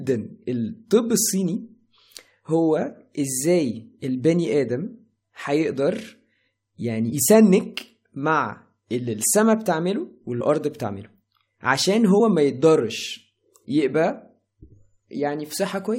جدا الطب الصيني هو ازاي البني ادم هيقدر يعني يسنك مع اللي السما بتعمله والارض بتعمله عشان هو ما يتضرش يبقى يعني في صحه كويسه